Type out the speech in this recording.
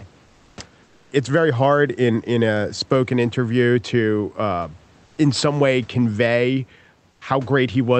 It's very hard in in a spoken interview to uh, in some way convey how great he was